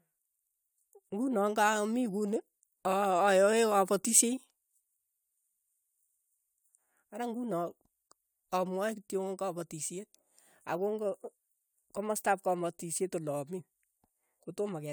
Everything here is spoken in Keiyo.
nguno kamii kuni ayaae kapatishet, ara nguno amwae kityongan kapatishet. ako ngo komastap kapatishet ola ami, kotoma